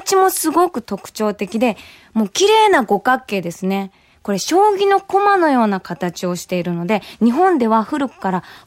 もすごく特徴的で、もう綺麗な五角形ですね。これ、将棋の駒のような形をしているので、日本では古くから